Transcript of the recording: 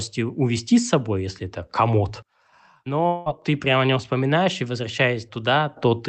увезти с собой, если это комод, но ты прямо о нем вспоминаешь, и возвращаясь туда, то